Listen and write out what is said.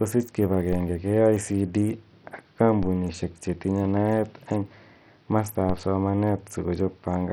kosich kib agenge KICD ak kambunishek chetinye naet eng masta ab somanet si kochob panganet